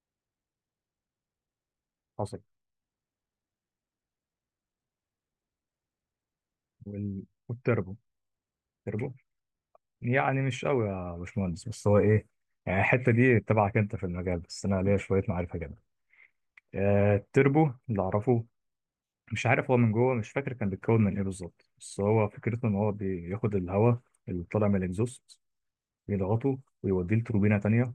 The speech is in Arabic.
حصل وال... والتربو تربو يعني مش قوي يا باشمهندس بس هو ايه يعني الحته دي تبعك انت في المجال بس انا ليا شويه معرفه كده آه، التربو اللي اعرفه مش عارف هو من جوه مش فاكر كان بيتكون من ايه بالظبط بس هو فكرته ان هو بياخد الهواء اللي طالع من الاكزوست يضغطه ويوديه لتوربينه تانية